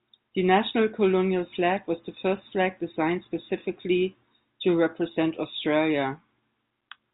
The National Colonial Flag was the first flag designed specifically to represent Australia.